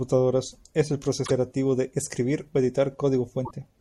computadoras es el proceso iterativo de escribir o editar código fuente.